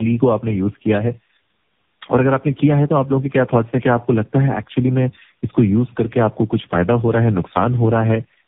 daily को आपने use किया है और अगर आपने किया है तो आप लोगों के क्या थॉट्स हैं क्या आपको लगता है एक्चुअली में इसको यूज करके आपको कुछ फायदा हो रहा है नुकसान हो रहा है